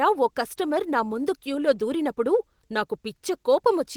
ఓ customer నా ముందు క్యూలో దూరినప్పుడు నాకు పిచ్చ కోపం